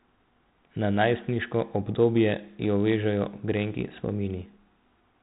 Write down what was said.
Na najstniško obdobje jo vežejo grenki spomini.